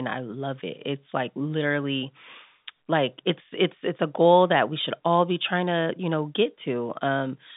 I love it. It's like literally like it's it's it's a goal that we should all be trying to you know get to um